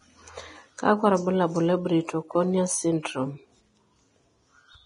Kakwa ibulabul le Brittle cornea syndrome?